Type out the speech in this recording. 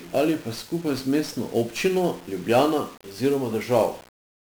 ali pa skupaj z Mestno občino Ljubljana oziroma državo.